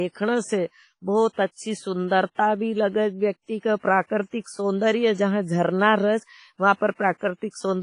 देखने से बहुत अच्छी सुन्दर्ता भी लगज। व्यक्तिक प्राकर्तिक सुन्दरिय जहां जर्ना रज वहापर प्राकर्तिक सुन्दरिय